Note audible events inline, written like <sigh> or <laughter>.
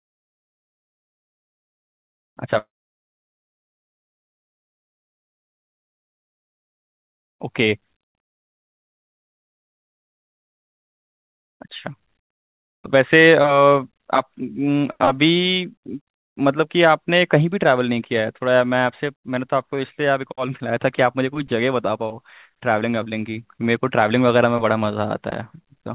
अच्छा ओके अच्छा तो वैसे अ, आप न- अभी मतलब कि आपने कहीं भी ट्रैवल नहीं किया है थोड़ा मैं आपसे मैंने तो आपको इसलिए आप कॉल <laughs> मिलाया था कि आप मुझे कोई जगह बता पाओ ट्रैवलिंग वैवलिंग की मेरे को ट्रैवलिंग वगैरह में बड़ा मज़ा आता है तो